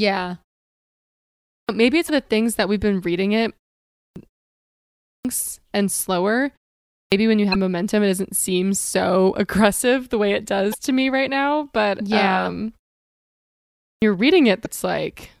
Yeah. maybe it's of the things that we've been reading it chunks and slower maybe when you have momentum it doesn't seem so aggressive the way it does to me right now, but yeah. Um, you're reading it it's like,